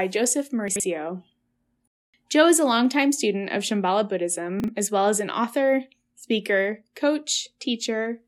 Joseph Mauricio. Joe is a longtime student of Shambhala Buddhism, as well as an author, speaker, coach, teacher,